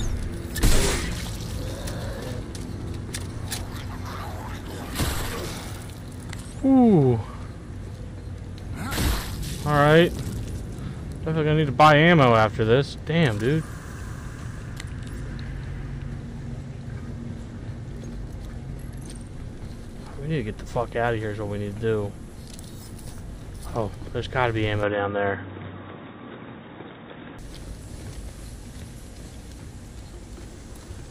need to buy ammo after this. Damn, dude. We need to get the fuck out of here is what we need to do. Oh, there's gotta be ammo down there.